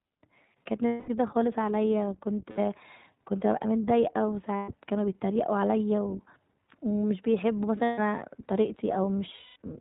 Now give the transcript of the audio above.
كانت ناس جديدة خالص عليا كنت كنت ببقى متضايقة وساعات كانوا بيتريقوا عليا و... ومش بيحبوا مثلا انا طريقتي او مش